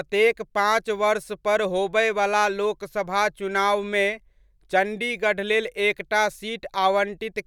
प्रत्येक पाँच वर्ष पर होबयवला लोकसभा चुनावमे चण्डीगढ़ लेल एकटा सीट आवण्टित